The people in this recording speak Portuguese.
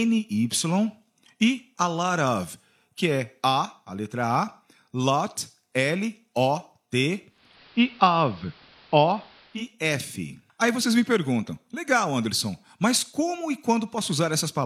e a lot of, que é a, a letra A, lot, L-O-T e of, o e F. Aí vocês me perguntam: legal, Anderson, mas como e quando posso usar essas